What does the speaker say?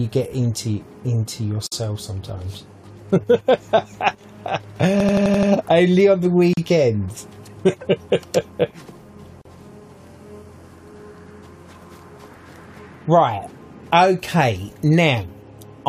get into into yourself sometimes. Only on the weekends. right. Okay. Now,